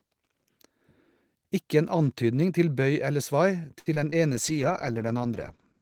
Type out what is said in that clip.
Ikke en antydning til bøy eller svai, til den ene sida eller den andre.